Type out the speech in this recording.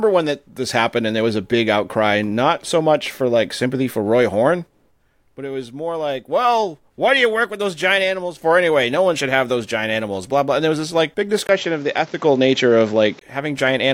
when that this happened and there was a big outcry, not so much for like sympathy for Roy Horn, but it was more like, well, why do you work with those giant animals for anyway? No one should have those giant animals, blah blah. And there was this like big discussion of the ethical nature of like having giant